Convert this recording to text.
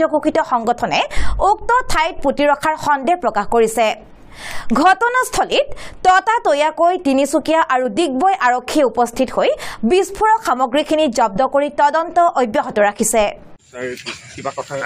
ঘোষিত সংগঠনে উক্ত ঠাইত পুতি ৰখাৰ সন্দেহ প্ৰকাশ কৰিছে ঘটনাস্থলীত ততাতৈয়াকৈ তিনিচুকীয়া আৰু ডিগবৈ আৰক্ষী উপস্থিত হৈ বিস্ফোৰক সামগ্ৰীখিনি জব্দ কৰি তদন্ত অব্যাহত ৰাখিছে